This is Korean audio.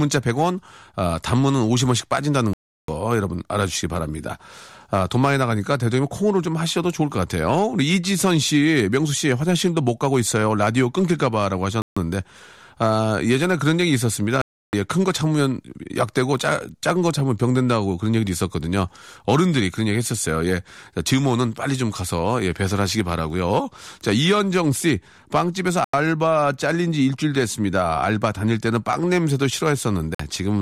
문자 100원, 아, 단문은 50원씩 빠진다는 거 여러분 알아주시기 바랍니다. 아, 돈 많이 나가니까 대도이면 콩으로 좀 하셔도 좋을 것 같아요. 우리 이지선 씨, 명수 씨, 화장실도 못 가고 있어요. 라디오 끊길까봐라고 하셨는데 아, 예전에 그런 얘기 있었습니다. 예, 큰거 참으면 약되고 짜, 작은 거 참으면 병된다고 그런 얘기도 있었거든요. 어른들이 그런 얘기 했었어요. 예. 자, 지모는 빨리 좀 가서 예, 배설하시기 바라고요. 자, 이현정 씨 빵집에서 알바 잘린 지 일주일 됐습니다. 알바 다닐 때는 빵 냄새도 싫어했었는데 지금은